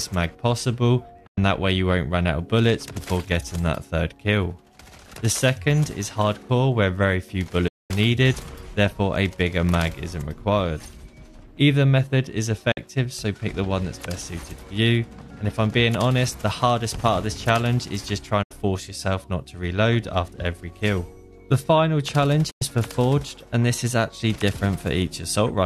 mag possible, and that way you won't run out of bullets before getting that third kill. The second is Hardcore where very few bullets are needed, Therefore, a bigger mag isn't required. Either method is effective, so pick the one that's best suited for you. And if I'm being honest, the hardest part of this challenge is just trying force yourself not to reload after every kill. The final challenge is for Forged, and this is actually different for each assault